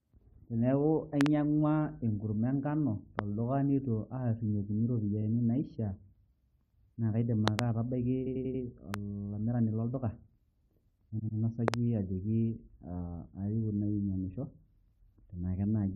Neeku ainyang'ua enkurma enkano tolduka neitu aarrinyokini iropiyiani naishaa, na kaidim ake atabaiki olamirani lo duka, nainosaki ajoki ah aeuo nai ainyang'isho, ena kenaaji